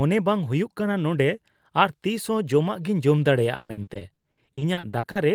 ᱢᱚᱱᱮ ᱵᱟᱝ ᱦᱩᱭᱩᱜ ᱠᱟᱱᱟ ᱱᱚᱸᱰᱮ ᱟᱨ ᱛᱤᱥ ᱦᱚᱸ ᱡᱚᱢᱟᱜᱤᱧ ᱡᱚᱢ ᱫᱟᱲᱮᱭᱟᱜᱼᱟ ᱢᱮᱱᱛᱮ, ᱤᱧᱟᱜ ᱫᱟᱠᱟ ᱨᱮ